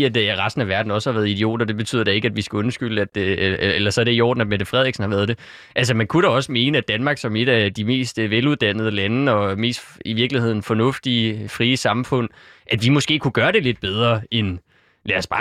at øh, resten af verden også har været idioter. Det betyder da ikke, at vi skal undskylde, at det, øh, øh, eller så er det i orden, at Mette Frederiksen har været det. Altså, man kunne da også mene, at Danmark som et af de mest veluddannede lande og mest i virkeligheden fornuftige, frie samfund, at vi måske kunne gøre det lidt bedre end, lad os bare